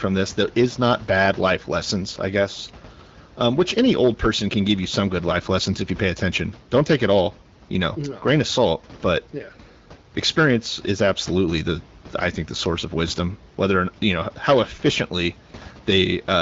from this. There is not bad life lessons, I guess. Um, which any old person can give you some good life lessons if you pay attention. Don't take it all, you know, no. grain of salt, but yeah. experience is absolutely the I think the source of wisdom. Whether you know how efficiently they